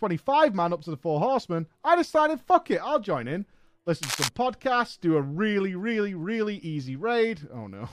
25 man up to the Four Horsemen, I decided, fuck it, I'll join in, listen to some podcasts, do a really, really, really easy raid. Oh no.